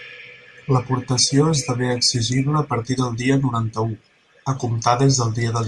L'aportació esdevé exigible a partir del dia noranta-u, a comptar des del dia de